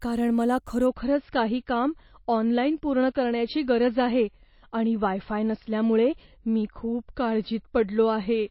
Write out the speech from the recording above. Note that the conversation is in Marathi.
कारण मला खरोखरच काही काम ऑनलाइन पूर्ण करण्याची गरज आहे, आणि वाय फाय नसल्यामुळे मी खूप काळजीत पडलो आहे.